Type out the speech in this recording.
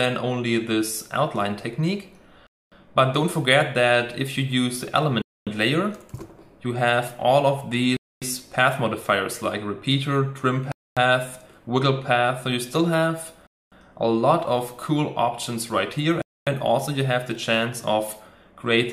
than only this outline technique. But don't forget that if you use the element layer, you have all of these path modifiers like repeater, trim path, wiggle path. So you still have a lot of cool options right here. And also you have the chance of creating